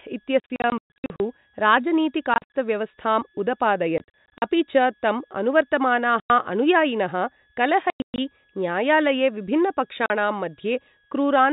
इत्यस्य मृत्युः राजनीतिकास्तव्यवस्थाम् उदपादयत्, अपि च तम् अनुवर्तमानाः अनुयायिनः कलहैः, न्यायालये विभिन्नपक्षाणां मध्ये